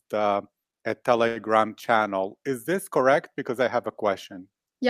uh, a Telegram channel. Is this correct? Because I have a question.